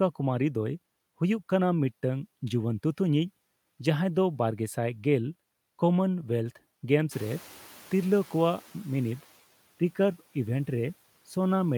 ᱠᱩᱢᱟᱨᱤ ᱫᱚᱭ ᱦᱩᱭᱩᱜ ᱠᱟᱱᱟ ᱢᱤᱫᱴᱟᱝ ᱡᱩᱣᱟᱹᱱ ᱛᱩᱛᱩᱧᱤᱡ, ᱡᱟᱦᱟᱸᱭ ᱫᱚ ᱵᱟᱨᱜᱮᱥᱟᱭ ᱜᱮᱞ ᱠᱚᱢᱚᱱᱼᱳᱭᱮᱞᱛᱷ ᱜᱮᱢᱥ ᱨᱮ ᱛᱤᱨᱞᱟᱹ ᱠᱚᱣᱟᱜ ᱢᱤᱱᱤᱫ ᱨᱤᱠᱟᱨᱵᱷ ᱤᱵᱷᱮᱱᱴ ᱨᱮ ᱥᱚᱱᱟ